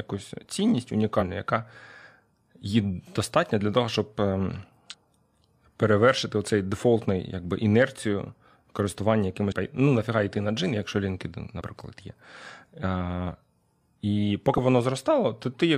якусь цінність унікальну, яка є достатня для того, щоб ем, перевершити оцей дефолтний якби інерцію користування якимось ще додатковим сервісом. Типа, ну нафіга йти на джин, якщо LinkedIn, наприклад, є. А, е, І поки воно зростало, то ти